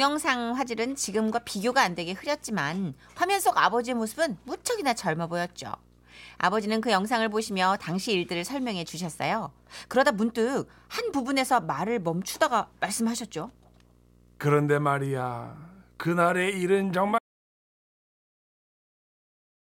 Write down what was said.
동영상 화질은 지금과 비교가 안 되게 흐렸지만 화면 속 아버지의 모습은 무척이나 젊어 보였죠. 아버지는 그 영상을 보시며 당시 일들을 설명해 주셨어요. 그러다 문득 한 부분에서 말을 멈추다가 말씀하셨죠. 그런데 말이야, 그날의 일은 정말이지.